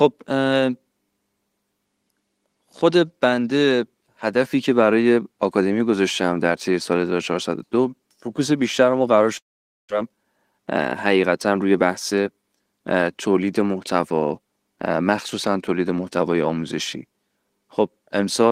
خب خود بنده هدفی که برای آکادمی گذاشتم در طی سال 1402 فوکوس بیشتر ما قرار شده بذارم حقیقتا روی بحث تولید محتوا مخصوصا تولید محتوای آموزشی خب امسال